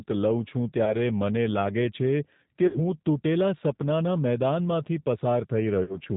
લઉં છું ત્યારે મને લાગે છે કે હું તૂટેલા સપનાના મેદાનમાંથી પસાર થઈ રહ્યો છું.